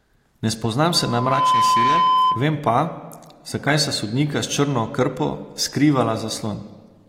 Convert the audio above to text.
Ne spoznam se na mračne sile, vem pa, zakaj sta sodnika s črno krpo skrivala zaslon.